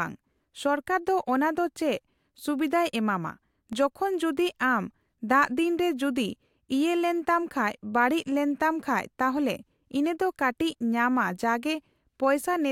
ᱵᱟᱝ ᱥᱚᱨᱠᱟᱨ ᱫᱚ ᱚᱱᱟᱫᱚ ᱪᱮᱫ ᱥᱩᱵᱤᱫᱟᱭ ᱮᱢᱟᱢᱟ, ᱡᱚᱠᱷᱚᱱ ᱡᱩᱫᱤ ᱟᱢ ᱫᱟᱜᱫᱤᱱ ᱨᱮ ᱡᱩᱫᱤ ᱤᱭᱟᱹ ᱞᱮᱱᱛᱟᱢ ᱠᱷᱟᱡ, ᱵᱟᱲᱤᱪ ᱞᱮᱱᱛᱟᱢ ᱠᱷᱟᱡ ᱛᱟᱦᱞᱮ ᱤᱱᱟᱹ ᱫᱚ ᱠᱟᱴᱤᱪ ᱧᱟᱢᱟ ᱡᱟᱜᱮ, ᱯᱚᱭᱥᱟ